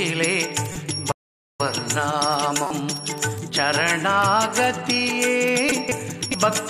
பைரவர் நாமம் சரணாகத்தியே